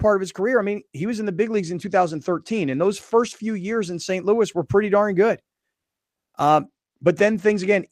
part of his career, I mean, he was in the big leagues in 2013, and those first few years in St. Louis were pretty darn good. Um, but then things again,